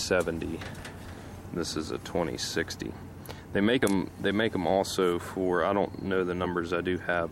2070. This is a 2060. They make them. They make them also for. I don't know the numbers. I do have